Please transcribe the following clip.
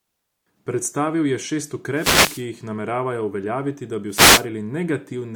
Predstavil je šest ukrepov, ki jih nameravajo uveljaviti, da bi ustavili negativne